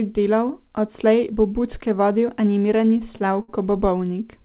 delov, odslej bo Bučke vodil animirani Slavko Bobovnik.